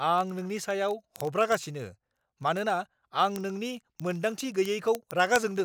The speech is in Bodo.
आं नोंनि सायाव हब्रागासिनो मानोना आं नोंनि मोनदांथि गैयैखौ रागा जोंदों।